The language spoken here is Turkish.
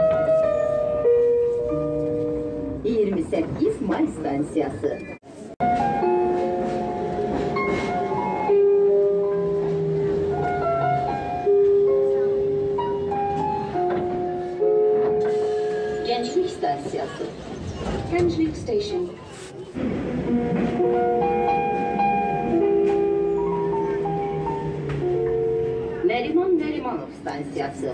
May stansiyası. Gençlik stansiyası. Gençlik Station. Neriman Nerimanov stansiyası.